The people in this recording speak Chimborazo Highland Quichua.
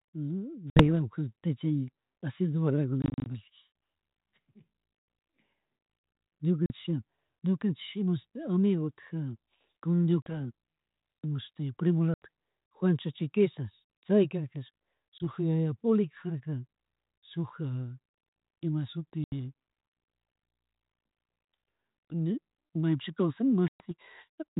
rilak acienda warmikunaka imapika. Ñukanchik ña, ñukanchik imashuti amigo kaja, mashti primulatik Juancho Chicaiza chay karaka shuk, shuk yaya Poli kajarka shukja, imashuti. Maypishi kawsha imashuti